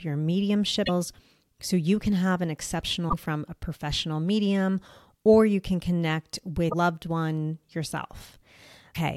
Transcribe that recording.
your mediumship skills so you can have an exceptional from a professional medium or you can connect with loved one yourself. Okay,